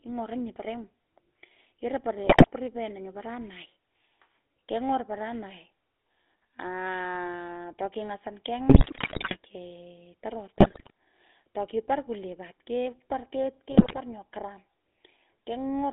ing’oranyi pareng'u. Yoro paree, aprepeanan nyo paranai, keny’or paranai, aaa toking'osan, kengass ake torotor, toki par kwulee pat kepar keigh keghoi par nyo karam, keny’or